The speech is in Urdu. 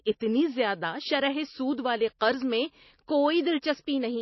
اتنی زیادہ شرح سود والے قرض میں کوئی دلچسپی نہیں